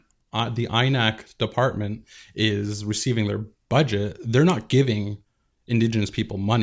uh, the INAC department is receiving their budget they're not giving indigenous people money